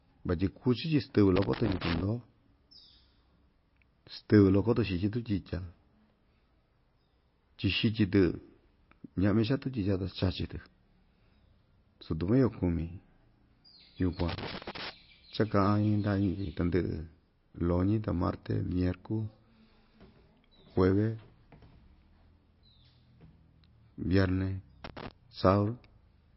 vatyi kuchí tyi stɨvɨ loko‑tɨ yutun ndoo stɨvɨ loko‑tun xityin tutyitya tyi'ixityi‑tɨ ña'mi cha'a tutyitya ta chachi‑tɨ su tu ma‑yoo kumi yukuan cha‑ka'in ndañi tyi tandɨ'ɨ loñi ta marte nerku jueve vierne, sauru.